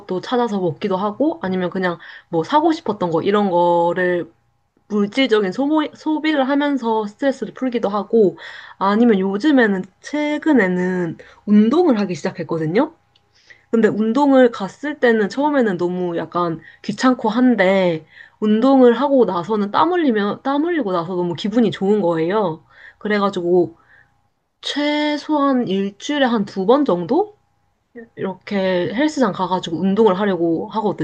것도 찾아서 먹기도 하고, 아니면 그냥 뭐 사고 싶었던 거, 이런 거를 물질적인 소모, 소비를 하면서 스트레스를 풀기도 하고, 아니면 요즘에는, 최근에는 운동을 하기 시작했거든요? 근데 운동을 갔을 때는 처음에는 너무 약간 귀찮고 한데, 운동을 하고 나서는 땀 흘리면, 땀 흘리고 나서 너무 기분이 좋은 거예요. 그래가지고, 최소한 일주일에 한 두 번 정도? 이렇게 헬스장 가가지고 운동을 하려고 하거든요?